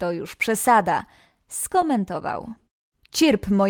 to już przesada. Skomentował. Cierp moja